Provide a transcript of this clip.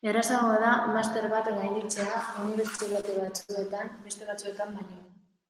Errazagoa da master bat gainditzea unibertsitate batzuetan beste batzuetan baino.